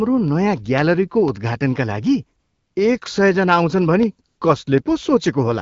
नयाँ ग्यालरीको उद्घाटनका लागि एक सयजना आउँछन् भनी कसले पो सोचेको होला?